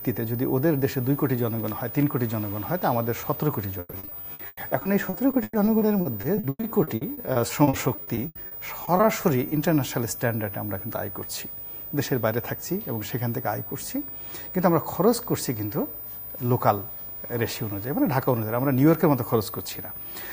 ভিত্তিতে যদি ওদের দেশে দুই কোটি জনগণ হয় তিন কোটি জনগণ হয় তা আমাদের সতেরো কোটি জনগণ এখন এই সতেরো কোটি জনগণের মধ্যে দুই কোটি শ্রমশক্তি সরাসরি ইন্টারন্যাশনাল স্ট্যান্ডার্ডে আমরা কিন্তু আয় করছি দেশের বাইরে থাকছি এবং সেখান থেকে আয় করছি কিন্তু আমরা খরচ করছি কিন্তু লোকাল রেশি অনুযায়ী মানে ঢাকা অনুযায়ী আমরা নিউ ইয়র্কের মতো খরচ করছি না